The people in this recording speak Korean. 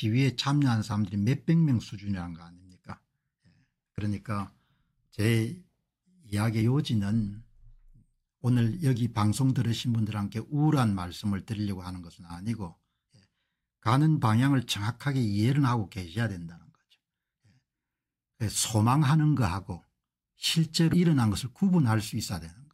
시위에 참여한 사람들이 몇백 명 수준이란 거 아닙니까 예. 그러니까 제 이야기의 요지는 오늘 여기 방송 들으신 분들한테 우울한 말씀을 드리려고 하는 것은 아니고 예, 가는 방향을 정확하게 이해를 하고 계셔야 된다는 거죠. 예. 소망하는 거하고 실제로 일어난 것을 구분할 수 있어야 되는